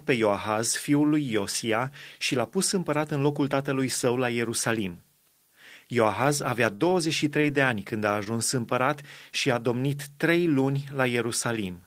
pe Ioahaz, fiul lui Iosia, și l-a pus împărat în locul tatălui său la Ierusalim. Ioahaz avea 23 de ani când a ajuns împărat și a domnit trei luni la Ierusalim.